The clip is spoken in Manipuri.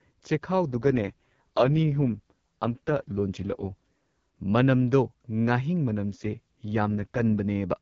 ꯆꯦꯈꯥꯎꯗꯨꯒꯅꯦ ꯑꯅꯤꯍꯨꯝ ꯑꯝꯇ ꯂꯣꯟꯖꯤꯜꯂꯛꯑꯣ ꯃꯅꯝꯗꯣ ꯉꯥꯍꯤꯡ ꯃꯅꯝꯁꯦ ꯌꯥꯝꯅ ꯀꯟꯕꯅꯦꯕ